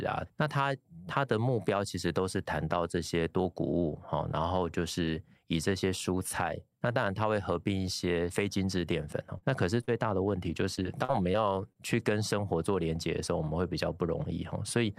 啊，那它。他的目标其实都是谈到这些多谷物哈，然后就是以这些蔬菜，那当然他会合并一些非精制淀粉哦。那可是最大的问题就是，当我们要去跟生活做连接的时候，我们会比较不容易哈。所以